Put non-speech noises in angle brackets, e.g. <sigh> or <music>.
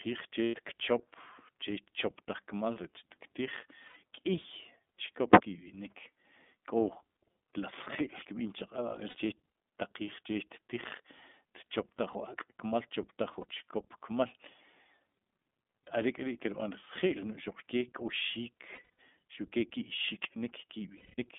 che tichop che tchiptaj kmal rech xtktiij, kp iiy <noise> chkop kip b'inik k'o la sji'l k'bínik chaq'ab' aber che ttaqiij, che xtij tchoptaj jun ak'kmal tchoptaj jun chkop kmal are'k'ri'kirb'an ri sji'l no'j xuqkee k'o xiik xuq ke ki'xik'nik ki'b'inik